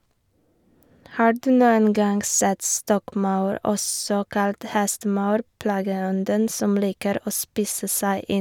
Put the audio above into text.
Har du noen gang sett stokkmaur, også kalt hestemaur, plageånden som liker å spise seg